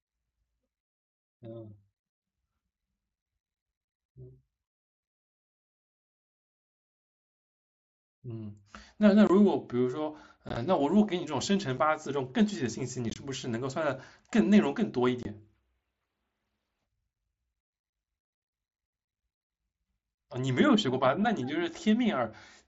嗯，嗯，那那如果比如说，呃，那我如果给你这种生辰八字这种更具体的信息，你是不是能够算的更内容更多一点啊？你没有学过八，那你就是天命二，